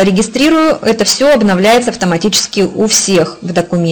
регистрирую, это все обновляется автоматически у всех в документе.